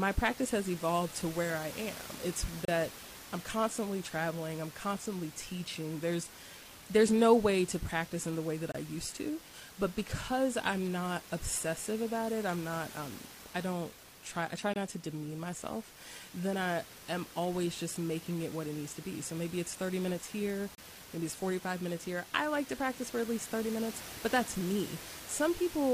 my practice has evolved to where I am. It's that I'm constantly traveling, I'm constantly teaching. There's there's no way to practice in the way that I used to, but because I'm not obsessive about it, I'm not um I don't try I try not to demean myself, then I am always just making it what it needs to be. So maybe it's 30 minutes here, maybe it's 45 minutes here. I like to practice for at least 30 minutes, but that's me. Some people